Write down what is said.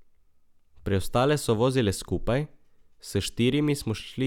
Preostale so vozile skupaj, s štirimi smo šli